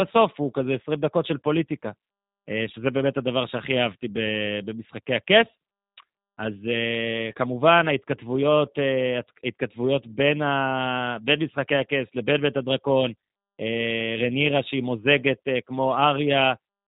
בסוף הוא כזה 20 דקות של פוליטיקה, אה, שזה באמת הדבר שהכי אהבתי במשחקי הכס. אז אה, כמובן ההתכתבויות, ההתכתבויות בין, ה... בין משחקי הכס לבין בית הדרקון, רנירה שהיא מוזגת כמו אריה,